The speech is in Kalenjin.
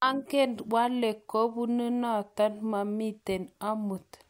manget wale kibunu noto mamito amut